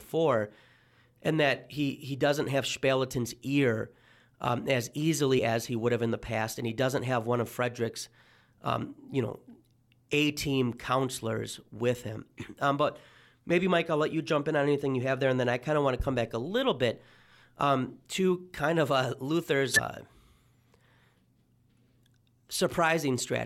before, and that he, he doesn't have Spalatin's ear um, as easily as he would have in the past, and he doesn't have one of Frederick's, um, you know, A team counselors with him. Um, but maybe, Mike, I'll let you jump in on anything you have there, and then I kind of want to come back a little bit um, to kind of uh, Luther's. Uh, surprising strategy